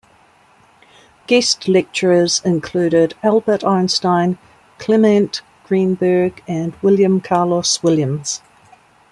Guest lecturers included Albert Einstein, Clement Greenberg, and William Carlos Williams.